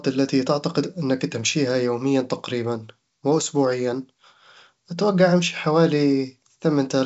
التي تعتقد أنك تمشيها يوميًا تقريبًا؟ وأسبوعيًا؟ أتوقع أمشي حوالي ثمانية